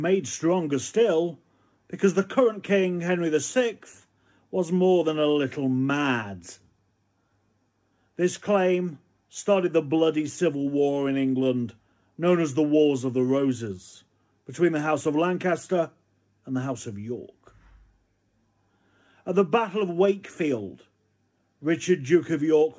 made stronger still because the current king, Henry VI, was more than a little mad. This claim started the bloody civil war in England, known as the Wars of the Roses, between the House of Lancaster and the House of York. At the Battle of Wakefield, Richard, Duke of York,